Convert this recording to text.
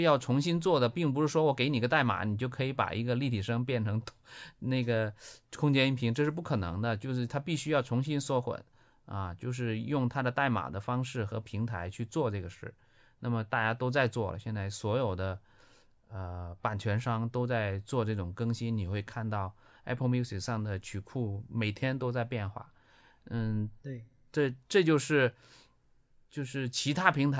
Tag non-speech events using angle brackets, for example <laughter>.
要重新做的，并不是说我给你个代码，你就可以把一个立体声变成 <laughs> 那个空间音频，这是不可能的，就是它必须要重新缩混啊，就是用它的代码的方式和平台去做这个事那么大家都在做了，现在所有的。呃，版权商都在做这种更新，你会看到 Apple Music 上的曲库每天都在变化。嗯，对，这这就是就是其他平台